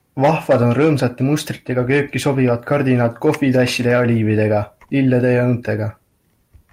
Vahvad on rõõmsate mustritega kööki sobivad kardinad kohvitasside ja oliividega, lillede ja õuntega.